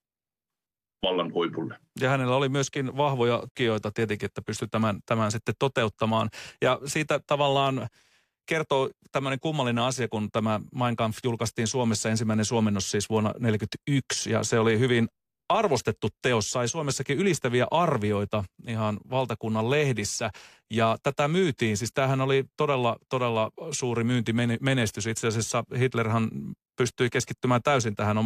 vallan huipulle. Ja hänellä oli myöskin vahvoja tukijoita tietenkin, että pystyi tämän, tämän sitten toteuttamaan. Ja siitä tavallaan kertoo tämmöinen kummallinen asia, kun tämä Mein Kampf julkaistiin Suomessa ensimmäinen suomennos siis vuonna 1941 ja se oli hyvin arvostettu teos, sai Suomessakin ylistäviä arvioita ihan valtakunnan lehdissä ja tätä myytiin. Siis tämähän oli todella, todella suuri myyntimenestys. Itse asiassa Hitlerhan pystyi keskittymään täysin tähän